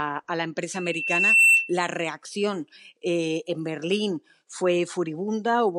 la, empresa americana, la reacción eh, en Berlín fue furibunda, hubo